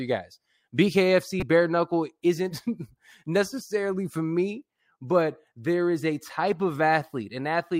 you guys. BKFC bare knuckle isn't necessarily for me, but there is a type of athlete, an athlete